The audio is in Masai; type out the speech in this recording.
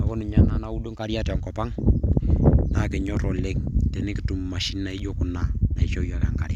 Neeku ninye ena naudu nkariak tenkop ang',naa kinyor oleng' tenikitum imashinini naijo kuna naisho yiook enkare.